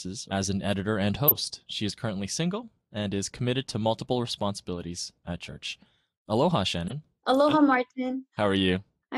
as an editor and host. She is currently single and is committed to multiple responsibilities at church. Aloha, Shannon. Aloha, Martin. How are you?